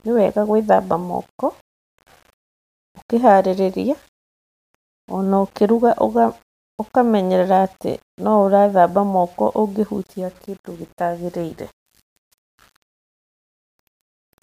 nĩ wega gwĩthamba moko, ũkĩharĩrĩria o na ũkĩruga ũkamenyerera atĩ no ũrethamba moko ũngĩhutia kĩndũ gĩtagĩrĩire.